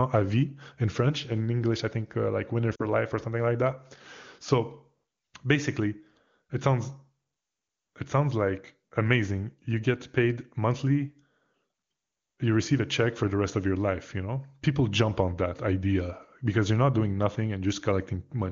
à vie in French. In English, I think uh, like winner for life or something like that. So basically, it sounds it sounds like amazing. You get paid monthly. You receive a check for the rest of your life, you know? People jump on that idea because you're not doing nothing and just collecting money.